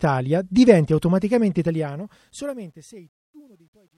Italia, diventi automaticamente italiano solamente se i uno dei tuoi